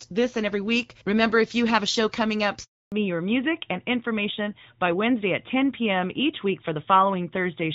this and every week. Remember, if you have a show coming up, me your music and information by Wednesday at 10 p.m. each week for the following Thursday